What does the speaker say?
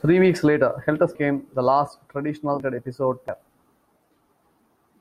Three weeks later, "Helter became the last traditional episode to air.